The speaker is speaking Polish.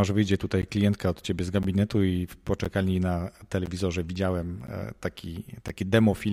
aż wyjdzie tutaj klientka od ciebie z gabinetu i poczekali na telewizorze widziałem e, taki, taki demo